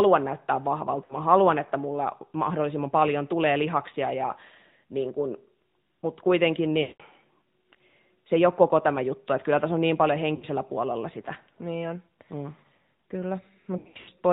haluan näyttää vahvalta, mä haluan, että mulla mahdollisimman paljon tulee lihaksia, ja niin kuin, mut kuitenkin niin se ei ole koko tämä juttu, että kyllä tässä on niin paljon henkisellä puolella sitä. Niin on, mm. kyllä. Mutta miksi just